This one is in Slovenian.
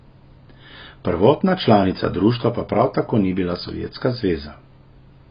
Prvotna članica društva pa prav tako ni bila Sovjetska zveza.